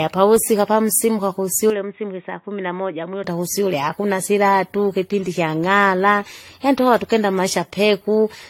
pavusika pamsimuka kusyule msimuka isaa kumi namoja mwiluta kusyule hakuna silatu kipindi kyang'ala, yaani tuka tukinde amaisha peku,